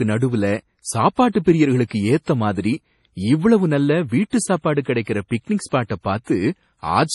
நடுவுல சாப்பாட்டு பிரியர்களுக்கு ஏத்தமாரி இவ்வளவு நல்ல வீட்டு சாப்பாடு கிடைக்கிற பிக்னிக் ஸ்பாடபாத்து